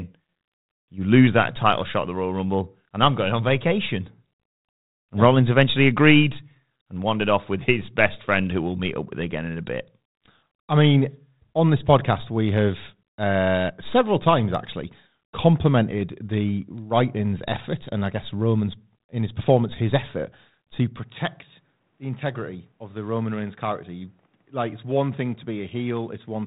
you lose that title shot at the Royal Rumble, and I'm going on vacation." And yeah. Rollins eventually agreed and wandered off with his best friend, who we'll meet up with again in a bit. I mean, on this podcast, we have uh, several times actually complemented the writing's effort, and I guess Roman's in his performance, his effort to protect the integrity of the Roman Reigns character. You, like it's one thing to be a heel, it's one